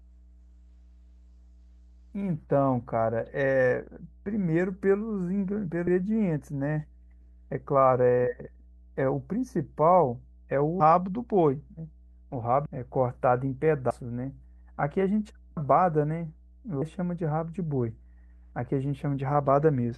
Então, cara, é primeiro pelos, ingre- pelos ingredientes, né? É claro, é é o principal é o rabo do boi, né? O rabo é cortado em pedaços, né? Aqui a gente chama rabada, né? Lá eles chamam de rabo de boi. Aqui a gente chama de rabada mesmo.